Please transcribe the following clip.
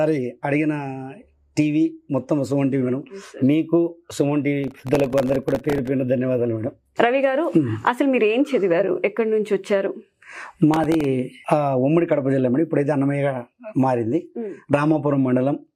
అడిగిన టీవీ మొత్తం Suman TV madam మీకు సుమన్ టీవీ పెద్దలకు అందరికి కూడా పేరు పేరు ధన్యవాదాలు మేడం రవి గారు అసలు మీరు ఏం చదివారు ఎక్కడి నుంచి వచ్చారు మాది ఉమ్మడి కడప జిల్లా మేడం ఇప్పుడైతే అన్నమయ్యగా మారింది రామాపురం మండలం